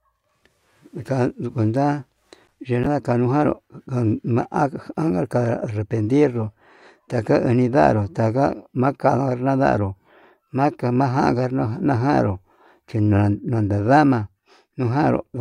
Tan nukuenta yena kanukaro jan'na anaka arrependirlo taka anindaru, taka nakanra nidaro chinan antindama nujaru